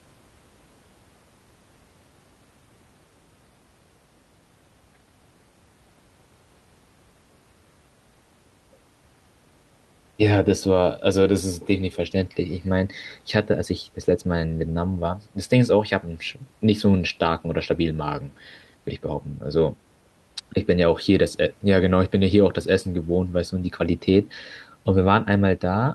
Ja, das war, also das ist definitiv verständlich. Ich meine, ich hatte, als ich das letzte Mal in Vietnam war, das Ding ist auch, ich habe nicht so einen starken oder stabilen Magen, würde ich behaupten. Also Ich bin ja auch hier das, E- ja genau, ich bin ja hier auch das Essen gewohnt, weißt du, und die Qualität. Und wir waren einmal da.